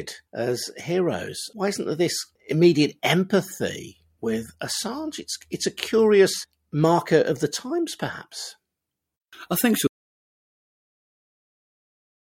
as heroes. Why isn't there this immediate empathy with Assange? It's, it's a curious marker of the times, perhaps. I think so